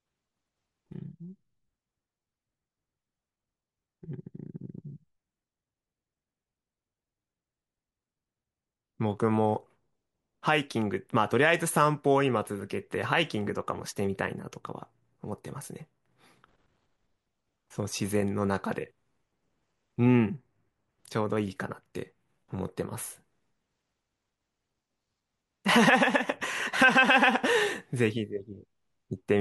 僕もハイキング、まあとりあえず散歩を今続けて、ハイキングとかもしてみたいなとかは思ってますね。そう、自然の中で。うん、ちょうどいいかなって思ってます。ぜひぜひ行って